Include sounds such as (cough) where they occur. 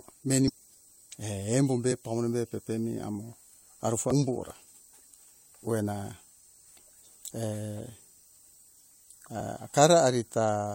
meni (hesitation) embo be pamone be tete mi amo arufo umbo ora oena (hesitation) kara arita